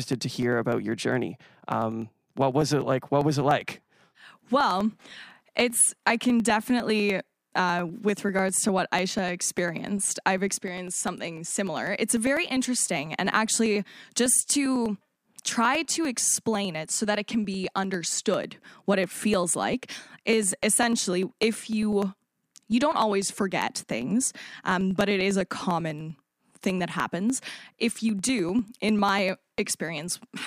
interested to hear about your journey um what was it like what was it like well it's i can definitely uh, with regards to what Aisha experienced, I've experienced something similar. It's very interesting. And actually, just to try to explain it so that it can be understood what it feels like is essentially if you you don't always forget things um, but it is a common thing that happens if you do in my experience how